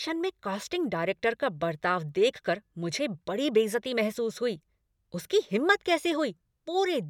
में casting director का बर्ताव देखकर मुझे बड़ी बेइज़्ज़ती महसूस हुई, उसकी हिम्मत कैसे हुई पूरे